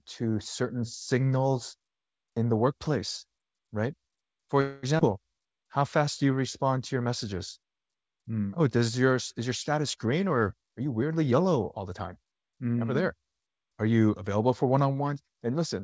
to certain signals in the workplace, right? For example, how fast do you respond to your messages? Mm. Oh, does your is your status green or are you weirdly yellow all the time? mm there. Are you available for one on ones? And listen,